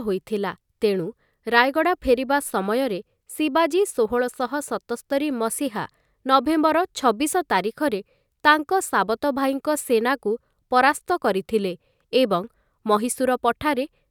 ହୋଇଥିଲା, ତେଣୁ ରାୟଗଡ଼ା ଫେରିବା ସମୟରେ, ଶିବାଜୀ ଷୋହଳଶହ ସତସ୍ତରି ମସିହା ନଭେମ୍ବର ଛବିଶ ତାରିଖରେ ତାଙ୍କ ସାବତଭାଇଙ୍କ ସେନାକୁ ପରାସ୍ତ କରିଥିଲେ ଏବଂ ମହୀଶୂର ପଠାରେ